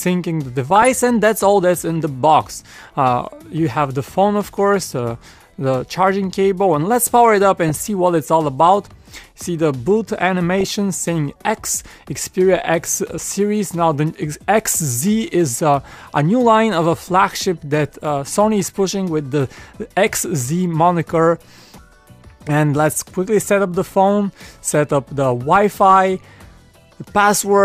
syncing the device and that's all that's in the box. Uh, you have the phone of course, uh, the charging cable and let's power it up and see what it's all about. See the boot animation saying X, Xperia X series. Now the XZ is uh, a new line of a flagship that uh, Sony is pushing with the XZ moniker. And let's quickly set up the phone, set up the Wi-Fi, the password,